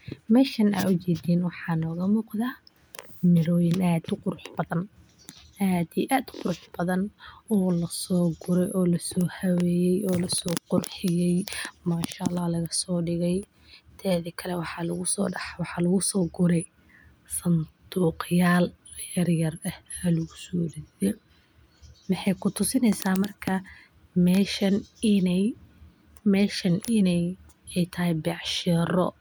Meeshan waxaa nooga muuqda miroyin aad uqurux badan oo lasoo guraya oo lasoo habeeye waxaa lagu soo gure sanduuq yaryar mashaallah becshira